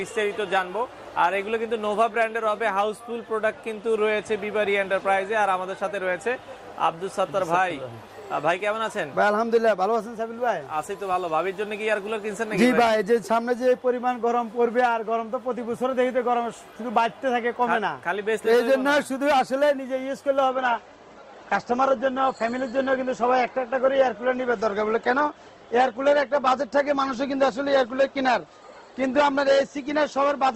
বিস্তারিত জানবো আর এগুলো কিন্তু নোভা ব্র্যান্ডের হবে হাউসফুল প্রোডাক্ট কিন্তু রয়েছে বিবারি এন্টারপ্রাইজে আর আমাদের সাথে রয়েছে আব্দুল সাত্তার ভাই ভাই কেমন আছেন ভাই আলহামদুলিল্লাহ ভালো আছেন সাবিল ভাই আছি তো ভালো ভাবির জন্য কি আর কুলার কিনছেন নাকি জি ভাই যে সামনে যে পরিমাণ গরম পড়বে আর গরম তো প্রতি বছর দেখি তো গরম শুধু বাড়তে থাকে কমে না খালি বেশ এই জন্য শুধু আসলে নিজে ইউজ করলে হবে না কাস্টমারের জন্য ফ্যামিলির জন্য কিন্তু সবাই একটা একটা করে এয়ার কুলার নিবে দরকার বলে কেন এয়ার কুলার একটা বাজেট থাকে মানুষও কিন্তু আসলে এয়ার কুলার কেনার কিন্তু আপনার এসি কিনার সবার বাজেট